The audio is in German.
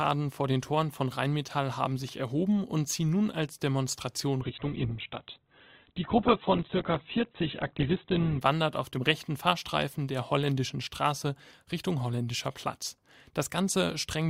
vor den Toren von Rheinmetall haben sich erhoben und ziehen nun als Demonstration Richtung Innenstadt. Die Gruppe von ca. 40 Aktivistinnen wandert auf dem rechten Fahrstreifen der holländischen Straße Richtung holländischer Platz. Das Ganze streng